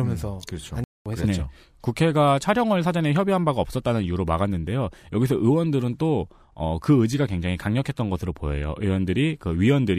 이러면서 음. 그렇죠. 안 그렇죠. 했었죠. 네. 국회가 촬영을 사전에 협의한 바가 없었다는 이유로 막았는데요. 여기서 의원들은 또 어, 그 의지가 굉장히 강력했던 것으로 보여요. 의원들이 그 위원들이